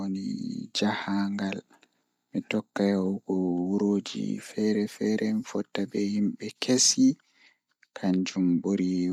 woni jahangal mi tokka yahugo wurooj feeer-feere mi fotta be himbe kesi kanjum buri